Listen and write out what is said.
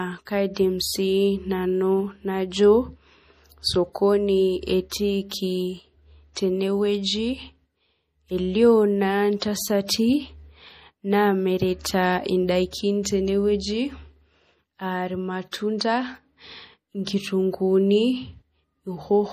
kaidim siinanu najo sokoni etiiki tene wueji elio naa intasati naamirita indaikin tenewueji aa irmatunda inkitunkuuni hoho